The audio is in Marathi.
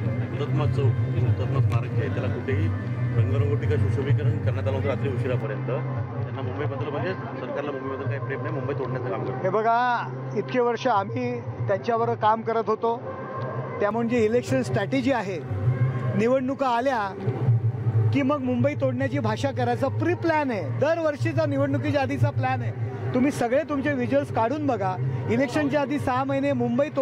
हुतात्मा चौक हुतात्मा स्मारक आहे त्याला कुठेही सुशोभीकरण करण्यात आलं होतं रात्री उशिरापर्यंत त्यांना मुंबईबद्दल म्हणजे सरकारला मुंबईबद्दल काही प्रेम नाही मुंबई तोडण्यात हे बघा इतके वर्ष आम्ही त्यांच्यावर काम करत होतो त्यामुळे जी इलेक्शन स्ट्रॅटेजी आहे निवडणुका आल्या की मग मुंबई तोडण्याची भाषा करायचा प्री प्लॅन आहे दरवर्षीचा निवडणुकीच्या आधीचा प्लॅन आहे तुम्ही सगळे तुमचे विज्युअल्स काढून बघा इलेक्शनच्या आधी सहा महिने मुंबई